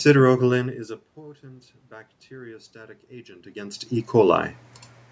Siderocalin is a potent bacteriostatic agent against "E. coli".